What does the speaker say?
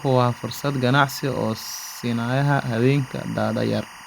wuxuu fursad ganacsi u siinayaa haweenka da'da yar.